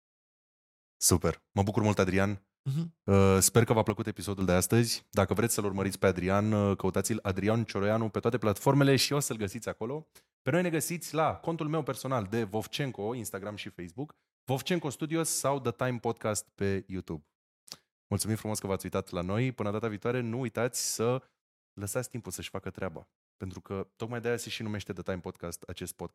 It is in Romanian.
Super. Mă bucur mult, Adrian. Uh-huh. Sper că v-a plăcut episodul de astăzi. Dacă vreți să-l urmăriți pe Adrian, uh, căutați-l Adrian Cioroianu pe toate platformele și o să-l găsiți acolo. Pe noi ne găsiți la contul meu personal de Vovcenco, Instagram și Facebook, Vovcenco Studios sau The Time Podcast pe YouTube. Mulțumim frumos că v-ați uitat la noi. Până data viitoare, nu uitați să lăsați timpul să-și facă treaba. Pentru că tocmai de aia se și numește The Time Podcast acest podcast.